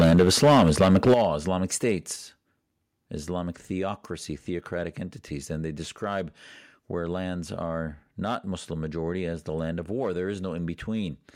land of Islam, Islamic law, Islamic states, Islamic theocracy, theocratic entities. And they describe where lands are not Muslim majority as the land of war. There is no in between.